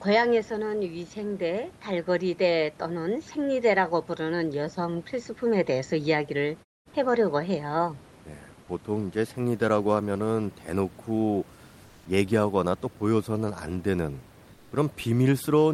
고향에서는 위생대, 달거리대 또는 생리대라고 부르는 여성 필수품에 대해서 이야기를 해보려고 해요. 네, 보통 이제 생리대라고 하면은 대놓고 얘기하거나 또 보여서는 안 되는 그런 비밀스러운